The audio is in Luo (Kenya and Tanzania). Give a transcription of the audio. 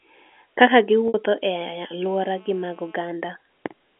Kaka giwuotho ??e alwora gi mag oganda.